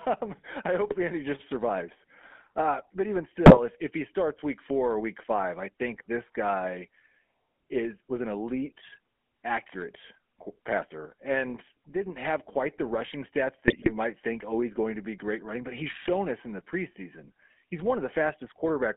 um, I hope Vandy just survives. Uh, but even still, if if he starts week four or week five, I think this guy is was an elite, accurate passer and didn't have quite the rushing stats that you might think always oh, going to be great running. But he's shown us in the preseason he's one of the fastest quarterback